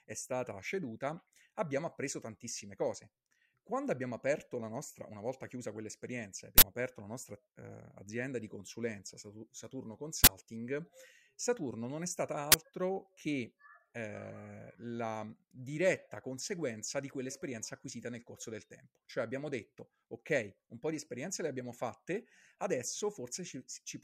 è stata ceduta, abbiamo appreso tantissime cose. Quando abbiamo aperto la nostra, una volta chiusa quell'esperienza, abbiamo aperto la nostra eh, azienda di consulenza, Saturno Consulting, Saturno non è stata altro che eh, la diretta conseguenza di quell'esperienza acquisita nel corso del tempo. Cioè abbiamo detto, ok, un po' di esperienze le abbiamo fatte, adesso forse ci, ci